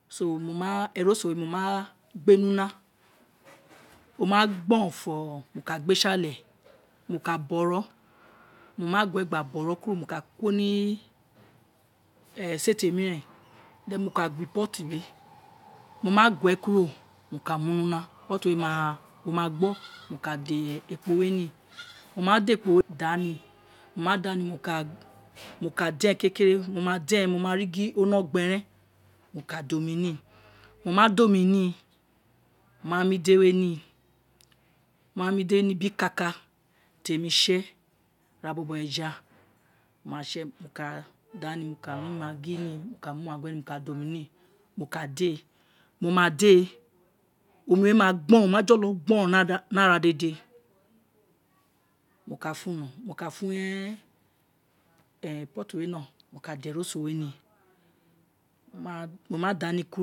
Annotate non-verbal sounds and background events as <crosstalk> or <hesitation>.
<unintelligible> eroso we mo ma gbe ni una o ma gboron, mo ka gbe si ale, mo ka boro, mo ma gue gba boro kuro, mo ka ni <hesitation> esete miren, then mo ka gba pot mi mo ma gue kuro, mo ka mu ni una o ma gbo, pot wa wo ka da ekpo hi, wo ma da ekpo ni da ni wo ma da ekpo ni da ni <noise> wo mada ni, wo ka den kekere, wo ma den, wo ma ri gih o wino gbe ren wo ka da omi ni, wo ma da omi ni wo ka mu ide we ni, wo wa mu ide ni biri kaka te mi se, ira bobo eja mo wa se gba da ni, mo ka de e mo ma dee, omi we ma gboron o ma jolo gboron ni ara dede, mo ka funo mo ka fun <hesitation> pot we no da eroso we ni, mo ma da ni